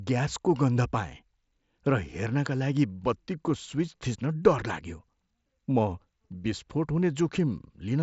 ग्यासको गन्ध पाएँ र हेर्नका लागि बत्तीको स्विच थिच्न डर लाग्यो। म विस्फोट हुने जोखिम लिन